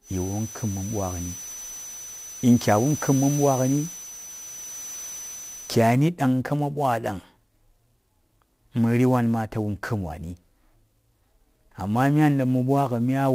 yi wuman kam man bwagani in kya man kam man bwagani kyani dan kaman bwa dang mari wan ma ta wum kam wani amma myan ɗanma bwago mya